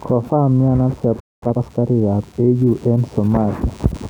Kofamian Al-Shabab askarik ab AU eng Somalia